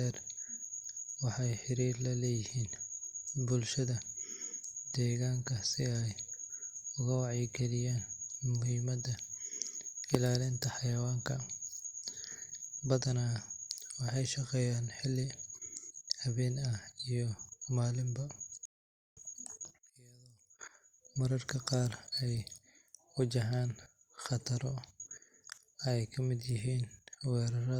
dheer, waxay xiriir la leeyihiin bulshada deegaanka si ay ugu wacyigeliyaan muhiimadda ilaalinta xayawaanka. Badanaa waxay shaqeeyaan xilli habeen ah iyo maalinba, iyadoo mararka qaar ay wajahaan khataro ay ka mid yihiin weerarrada.